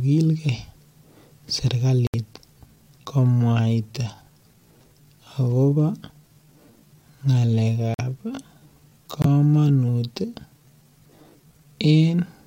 kigokilge sergalit komwaita agobo ngakekab kamanut en